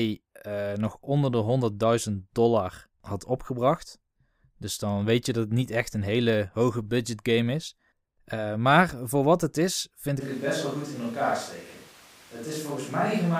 eh, nog onder de 100.000 dollar had opgebracht. Dus dan weet je dat het niet echt een hele hoge budget game is. Eh, maar voor wat het is, vind ik het best wel goed in elkaar steken. Het is volgens mij gemaakt